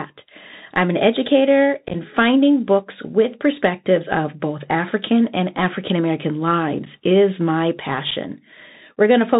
I'm an educator and finding books with perspectives of both African and African American lives is my passion. We're going to